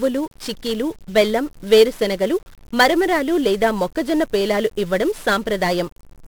నువ్వులు, చిక్కీలు, బెల్లం, వేరుశెనగలు, మరమరాలు లేదా మొక్కజొన్న పేలాలు ఇవ్వడం సాంప్రదాయం.